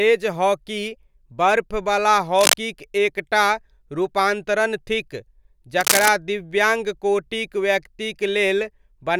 sledge hockey बर्फवला हॉकीक एक टा रूपान्तरण थिक जकरा दिव्याङ्ग कोटिक व्यक्तिक लेल